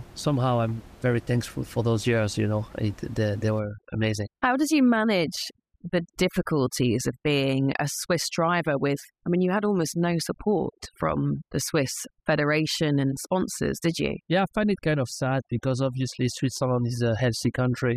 somehow I'm very thankful for those years, you know, it, they, they were amazing. How did you manage the difficulties of being a Swiss driver with, I mean, you had almost no support from the Swiss Federation and sponsors, did you? Yeah, I find it kind of sad because obviously Switzerland is a healthy country.